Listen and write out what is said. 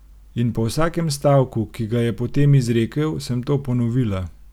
In po vsakem stavku, ki ga je potem izrekel, sem to ponovila.